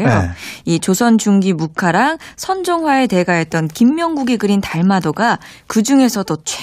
네. 이 조선 중기 무카랑 선종화에 대가했던 김명국이 그린 달마도가 그 중에서도